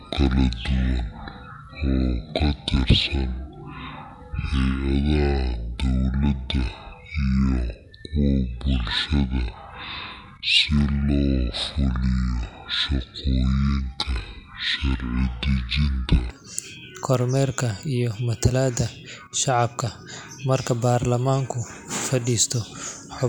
kala duwan oo ka tirsan hay’adaha dowladda iyo kuwa bulshada si loo fuliyo shaqooyinka sharci dejinta, kormeerka iyo matalaadda shacabka. Marka baarlamaanku fadhiisto,